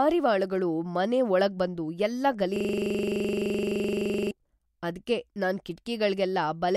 ಪಾರಿವಾಳಗಳು ಮನೆ ಒಳಗ್ಬಂದು ಎಲ್ಲ ಗಲೀಜ್ ಅದ್ಕೇ ನಾನ್ ಕಿಟ್ಕಿಗಳ್ಗೆಲ್ಲ ಬಲೆ